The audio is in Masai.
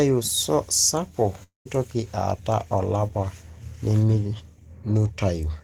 tenitayuni sapo, mintoki ataa olapa neminutayu.